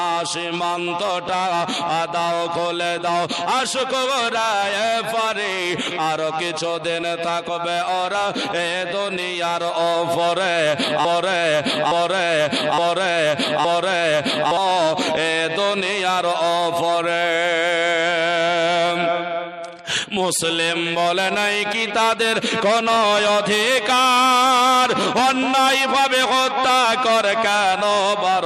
সীমান্তটা আদাও খোলে দাও আশুক রায় পারে আর দিন থাকবে ওরা এ দুনিয়ার ওপরে এ দুনিয়ার ওপরে মুসলিম বলে নাই কি তাদের কোন অধিকার অন্যায় ভাবে হত্যা করে কেন